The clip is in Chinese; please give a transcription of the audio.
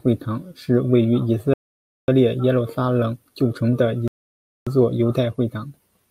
会堂是位于以色列耶路撒冷旧城的一座犹太会堂。